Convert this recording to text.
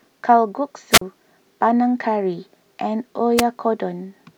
Kalguksu Panang Curry and Oyakodon